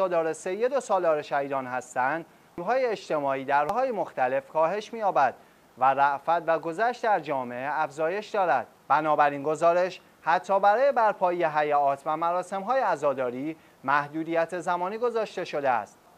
آدار سید و سالار شهیدان هستند های اجتماعی در های مختلف کاهش می‌یابد و رعفت و گذشت در جامعه افزایش دارد بنابراین گزارش حتی برای برپایی حیات و مراسم های ازاداری محدودیت زمانی گذاشته شده است